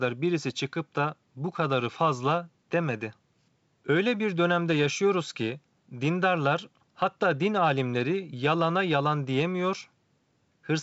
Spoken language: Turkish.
kadar birisi çıkıp da bu kadarı fazla demedi.'' Öyle bir dönemde yaşıyoruz ki dindarlar hatta din alimleri yalana yalan diyemiyor,